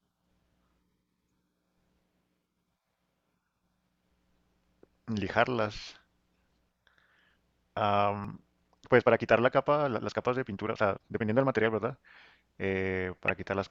lijarlas. Am, pues para quitar la capa, la- las capas de pintura, o sea, dependiendo del material, ¿verdad? Eh, para quitar las